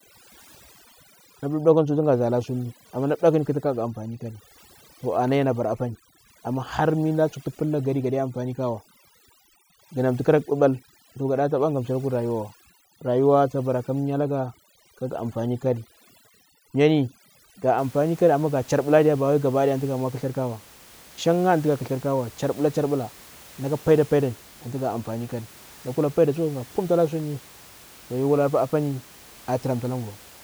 na mɗab mɗakuwa tunga thjala. Sunni, amma na mɗab kumi tsuwa tunga anfani khi kairi to ana yana bara apani; amma mi har na pillage gari anma gaɗe anfandi khu kawa, ghu namti khrraga mpbal to gaɗa tataba gamsiraku rawa. Rayuwa ta bara kan maya laga kara anfani khikari myani ga anfani khika ɗeya bawaw shanga antu ga khishir ka wa charbi nalka paida paida antu ga anfani khikari, nakula paida tsuwa ga pumtala sunni. to yowula apani aturanta labura.